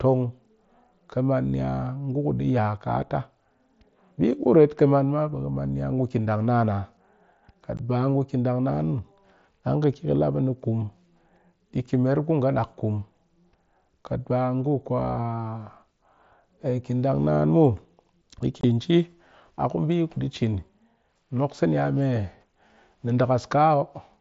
tong, ka maan ni a ngu ku ɗi ya kata, mbii kuret kan ma be kamaan ni ngu ki ɗang naan a? Kat ba ngu ki dang naan muw dang ka ki lap a kuum ɗi ki mer ku nga ɗak kuum, kat ba a ngu kuwa-a ki ɗang naan muw ɗi ki nji a ku mbii ku ɗi cin nok se ni a ni me ndakas kaa woo